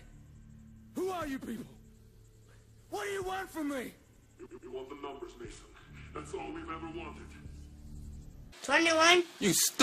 Who are you people? What do you want from me? We want the numbers, Mason. That's all we've ever wanted. 21? You stupid.